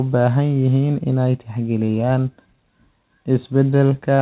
baahan yihiin inay tixgeliyaan isbeddelka